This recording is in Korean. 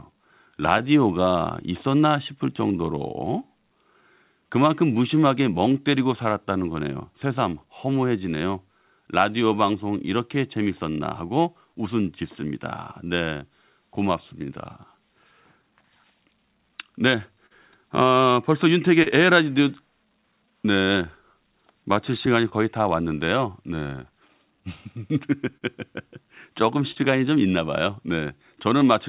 라디오가 있었나 싶을 정도로 그만큼 무심하게 멍 때리고 살았다는 거네요. 새삼 허무해지네요. 라디오 방송 이렇게 재밌었나 하고 웃음 짓습니다. 네. 고맙습니다. 네. 아, 벌써 윤택의 에라지드 네. 마칠 시간이 거의 다 왔는데요. 네. 조금 시간이 좀 있나 봐요. 네. 저는 맞추려고